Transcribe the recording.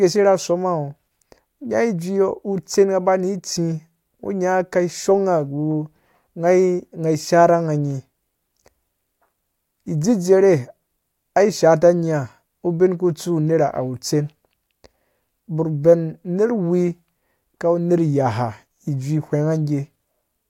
guse a soma ngho nya jui yɔɔ utsen ba ni itsi nya ka shɔɔng gu ngha sharangha nyi dzidzerhe ai shaata nyiha ubin ku tsu unerha awu tsen bor ben nerwi kawu ner yaha ijui ghweengha go